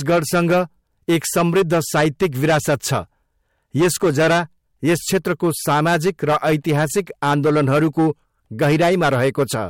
छत्तिसगढसँग एक समृद्ध साहित्यिक विरासत छ, यसको जरा यस क्षेत्रको सामाजिक र ऐतिहासिक आन्दोलनहरूको गहिराइमा रहेको छ।